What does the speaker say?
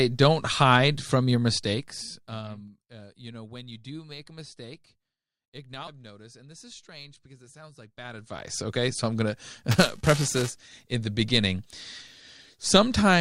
don't hide from your mistakes. Mm-hmm. Um, uh, you know when you do make a mistake, acknowledge I've noticed, and this is strange because it sounds like bad advice. Okay, so I'm gonna preface this in the beginning sometimes